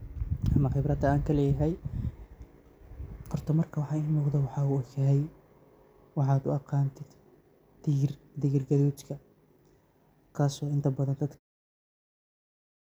ama qibrada aan ka leeyahay; horta marka waxaa ii muuqdo waxaa u egyahay waxaa aad u aqaantid digir. Digir gadudka kaas oo inta badan dadka taajirinta ah